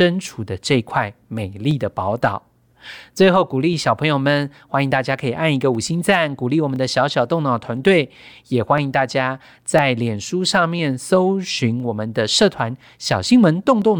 身处的这块美丽的宝岛。最后鼓励小朋友们，欢迎大家可以按一个五星赞，鼓励我们的小小动脑团队。也欢迎大家在脸书上面搜寻我们的社团“小新闻动动